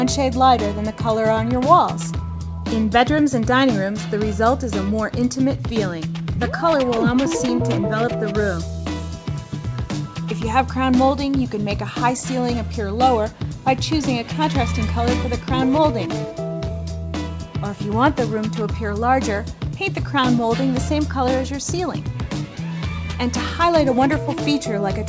shade lighter than the color on your walls. In bedrooms and dining rooms, the result is a more intimate feeling. The color will almost seem to envelop the room. If you have crown molding, you can make a high ceiling appear lower by choosing a contrasting color for the crown molding if you want the room to appear larger, paint the crown molding the same color as your ceiling. And to highlight a wonderful feature like a